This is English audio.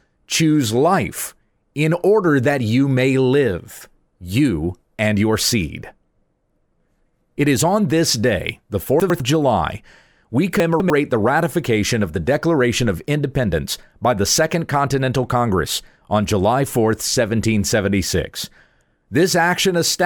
choose life in order that you may live, you and your seed. It is on this day, the 4th of July, we commemorate the ratification of the Declaration of Independence by the Second Continental Congress on July 4, 1776. This action